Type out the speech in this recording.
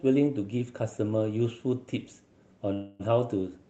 willing to give customer useful tips on how to